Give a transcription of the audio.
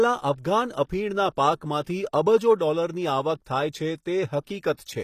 અફઘાન અફીણના પાકમાંથી અબજો ડોલરની આવક થાય છે તે હકીકત છે